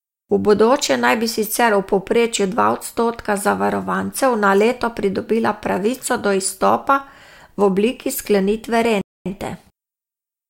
V bodoče naj bi sicer v povprečju dva odstotka zavarovancev na leto pridobila pravico do izstopa v obliki sklenitve rente.